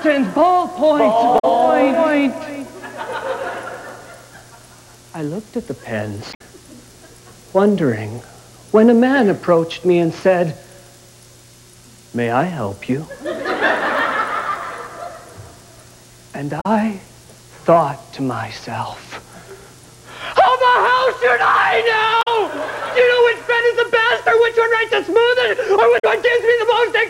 ballpoints, ball ballpoint. I looked at the pens, wondering when a man approached me and said, May I help you? and I thought to myself, How the hell should I know? Do you know which bread is the best, or which one writes the smoothest, or which one gives me the most eggs